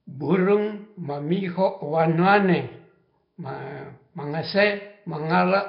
burung mamiho wanane maa mangese mangale